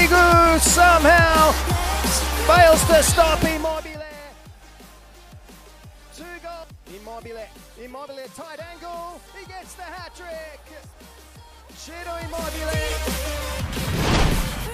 Immobile Two goals. Immobile. Immobile, tight angle. He gets the hat trick. Ciro Immobile.